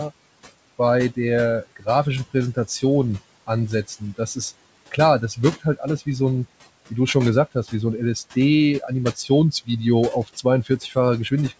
bei der grafischen Präsentation ansetzen. Das ist klar, das wirkt halt alles wie so ein, wie du schon gesagt hast, wie so ein LSD-Animationsvideo auf 42-facher Geschwindigkeit. So.